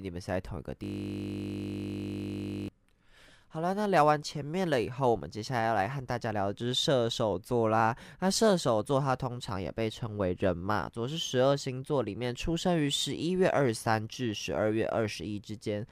你们是在同一个地好了，那聊完前面了以后，我们接下来要来和大家聊的就是射手座啦。那射手座它通常也被称为人马座，是十二星座里面出生于十一月二十三至十二月二十一之间。